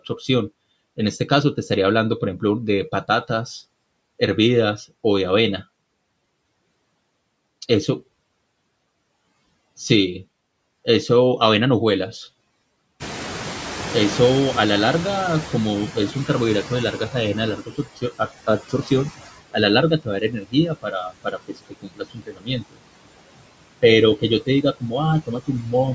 absorción. En este caso te estaría hablando, por ejemplo, de patatas hervidas o de avena. Eso, sí, eso, avena en hojuelas. Eso a la larga, como es un carbohidrato de larga cadena, de larga absorcio- ar- absorción, a la larga te va a dar energía para, para pues, que cumplas tu entrenamiento. Pero que yo te diga como, ah, tómate un